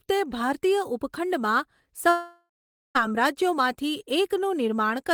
ભારતીય ઉપખંડમાં સામ્રાજ્યોમાંથી એકનું નિર્માણ